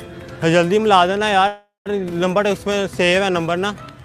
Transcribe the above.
जल्दी मिला देना यार नंबर उसमें सेव है नंबर ना